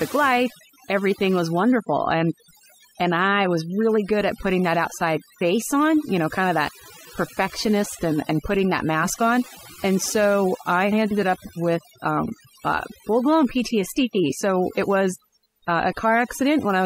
life, everything was wonderful. And and I was really good at putting that outside face on, you know, kind of that perfectionist and and putting that mask on. And so I ended up with um, uh, full blown PTSD. So it was uh, a car accident when I